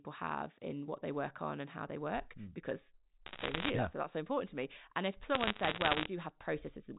have in what they work on and how they work mm. because same as you. Yeah. So that's so important to me. And if someone said, well, we do have processes that